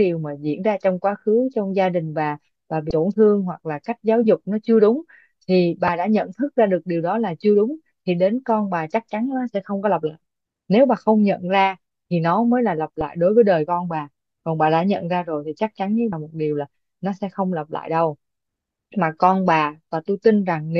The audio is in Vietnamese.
điều mà diễn ra trong quá khứ trong gia đình bà bà bị tổn thương hoặc là cách giáo dục nó chưa đúng thì bà đã nhận thức ra được điều đó là chưa đúng thì đến con bà chắc chắn nó sẽ không có lặp lại nếu bà không nhận ra thì nó mới là lặp lại đối với đời con bà còn bà đã nhận ra rồi thì chắc chắn với bà một điều là nó sẽ không lặp lại đâu mà con bà và tôi tin rằng